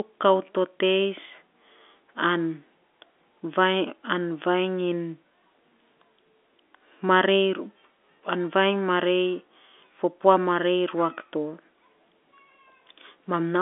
kaut to teis an vainy marei, pua marei ruak to, mam